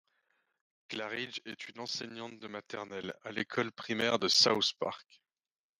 Claridge est une enseignante de maternelle à l'école primaire de South Park.